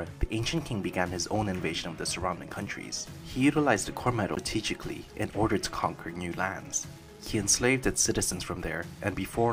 the ancient king began his own invasion of the surrounding countries. He utilized the core medals strategically in order to conquer new lands. He enslaved its citizens from there, and before